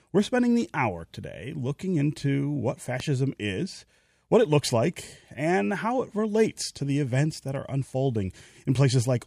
We're spending the hour today looking into what fascism is, what it looks like, and how it relates to the events that are unfolding in places like